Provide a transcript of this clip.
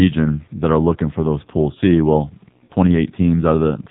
region that are looking for those pool C. Well, 28 teams out of the